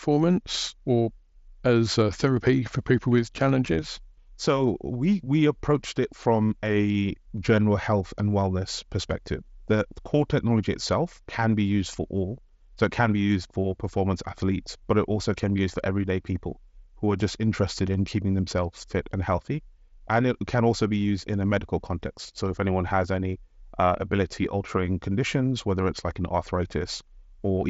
performance or as a therapy for people with challenges? So we we approached it from a general health and wellness perspective. The core technology itself can be used for all. So it can be used for performance athletes, but it also can be used for everyday people who are just interested in keeping themselves fit and healthy and it can also be used in a medical context. So if anyone has any uh, ability altering conditions, whether it's like an arthritis or